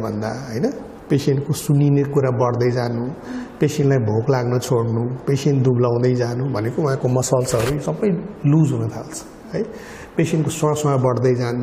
पहिलाभन्दा होइन पेसेन्टको सुनिने कुरा बढ्दै जानु पेसेन्टलाई भोक लाग्न छोड्नु पेसेन्ट दुब्लाउँदै जानु भनेको उहाँको मसल्सहरू सबै लुज हुन थाल्छ है पेसेन्टको श्वासमा बढ्दै जानु